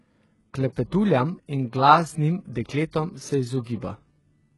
Klepetuljam in glasnim dekletom se izogiba.